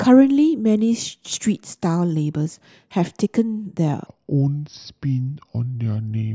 currently many street style labels have taken their own spin on their name